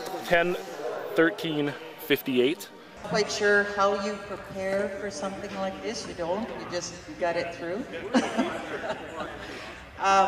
quite sure how you prepare for something like this. You don't, you just gut it through. um,